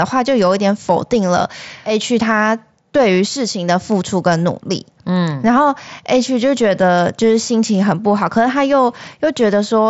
的话就有一点否定了 H 他。对于事情的付出跟努力，嗯，然后 H 就觉得就是心情很不好，可能他又又觉得说，